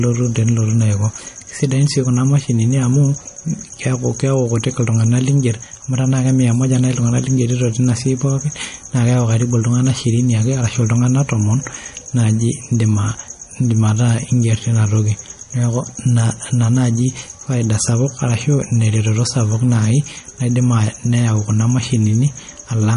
tenilotu naa aiko kisidain sii kuna mashinini amu keeku kutik iltung'anak lingerr amu tenaa ke mia moja naaji iltung'anak lingerito tina siai pookin naa keeku karibu iltung'anak shirini ake arashu iltung'anak tomon naaji indim aindim aa ataa ingerr tinatoki neeku ina naaji faida sapuk arashu ina ereteto sapuk naaji naidim neyau kuna mashinini alang